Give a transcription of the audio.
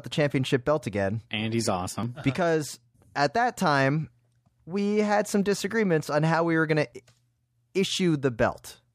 the championship belt again. And he's awesome. Because at that time, we had some disagreements on how we were going to issue the belt